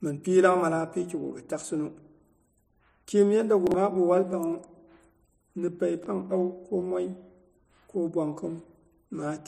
minpi yilangmala pikigu gɨ taksinu. kɨim yaddagu maa bwo walpangnwu, ni pei pang au ko mwoi ko ɓwangkim, maa